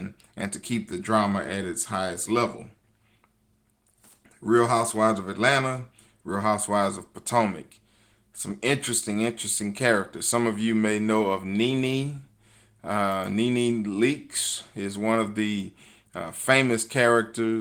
and to keep the drama at its highest level. Real Housewives of Atlanta, Real Housewives of Potomac. Some interesting, interesting characters. Some of you may know of Nene. Uh, Nene Leakes is one of the uh, famous characters,